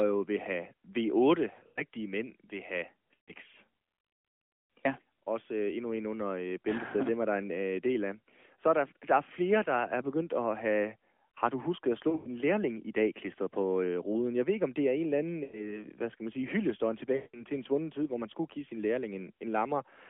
vil have V8, rigtige mænd vil have 6. Ja. Også øh, endnu en under øh, bæltestedet, dem er der en øh, del af. Så er der, der er flere, der er begyndt at have har du husket at slå din lærling i dag, klistret på øh, ruden. Jeg ved ikke, om det er en eller anden, hvad skal man sige, hyldest og en tilbagevendende til en svunden tid, hvor man skulle give sin lærling en, en lammer.